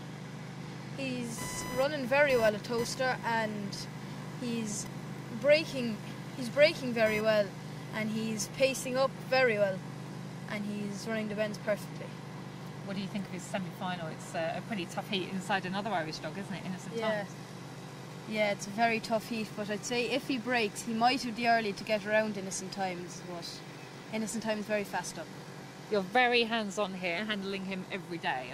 He's running very well at Towcester and he's breaking. he's breaking very well and he's pacing up very well and he's running the bends perfectly. What do you think of his semi-final? It's uh, a pretty tough heat inside another Irish dog, isn't it? Innocent yeah. Times. Yeah, it's a very tough heat, but I'd say if he breaks, he might have the early to get around Innocent Times, but Innocent Times very fast up. You're very hands-on here, handling him every day,